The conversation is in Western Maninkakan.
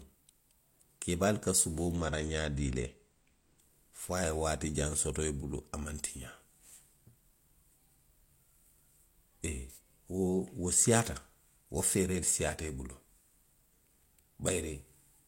keebaalu ka suboo mara ňaadii le? Fo a ye waati jaŋ soto i bulu, a maŋ tiňaa. Mee, wolu, wo siiyaata, wo feeree siiyaata i bulu, bayiri.